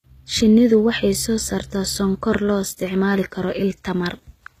Shinnidu waxay soo saartaa sonkor loo isticmaali karo il tamar.